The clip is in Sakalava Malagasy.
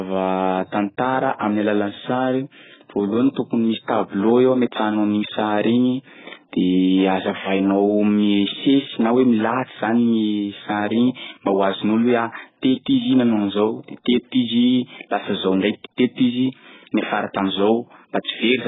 hanazava tantara amin'ny alalan'ny sary, voalohany tokony misy tableau eo ametrahanao an'igny sary igny de azavainao misesy na hoe milahatry zany igny sary igny mba ho azon'olo hoe ah teto izy nanao an'izao, de teto izy lasa zao ndraiky, teto izy niafara tam'zao. Mba tsy very